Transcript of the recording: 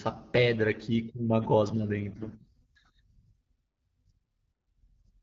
essa pedra aqui com uma gosma dentro.